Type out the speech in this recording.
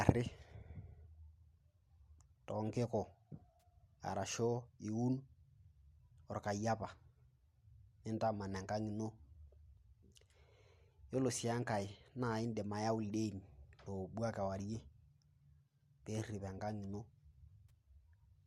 kikari too nkiku ashu iun orkayiapa, nintaman enkang' ino. Iyiolo sii enkae naa indim ayau ildiain loobuak kewarie pee erip enkang' ino.